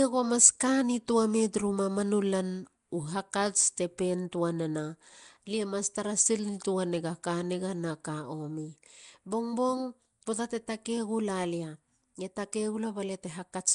gomas kqantoa mei u hakats te pentoa nena lie mas tarasil nitoa nega ka niga na ka omi. Bongbong. poata te takei gulalia a pasin turu